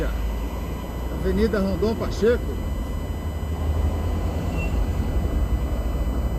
Avenida Rondon Pacheco.